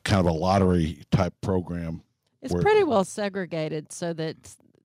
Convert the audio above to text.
kind of a lottery type program. It's where, pretty well segregated so that